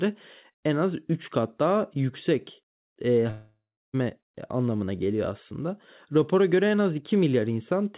en az 3 kat daha yüksek e, getirme anlamına geliyor aslında. Rapora göre en az 2 milyar insan